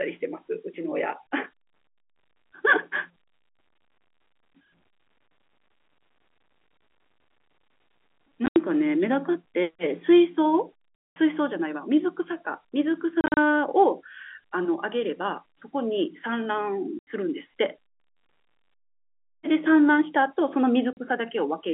たりしてます、うちの親。なんかね、メダカって水槽水槽じゃないわ。水草か。水草を、あの、あげれば、そこに産卵するんですって。で産卵した後、その水草だけを分け